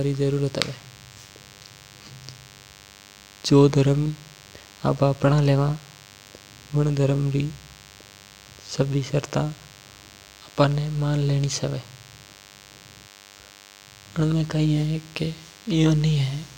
री जरूरत हवे। जो धर्म आपा अपना लेवा वन धर्म री सभी शर्ता आपणें मान लेणी चाहिजे। अणमें कईः ह कि इयो नीं